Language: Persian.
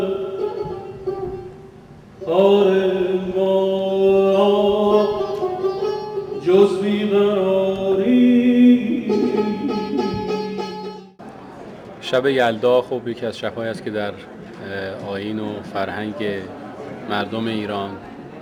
کار ما جز بیقراری شب یلدا خب یکی از شبهایی است که در آین و فرهنگ مردم ایران